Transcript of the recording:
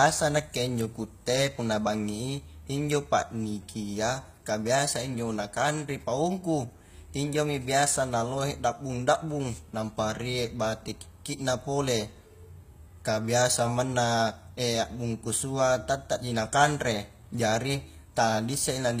biasa nakke injo kutte punna bangi i, injo pa'nikia ka biasa injo nakanre paongku, injomi biasa nah lohe dabbung-dabbung, nampa rie bate kikki na pole, ka biasa manna a bungkusua tatta ji nakanre, jari tala ni issei la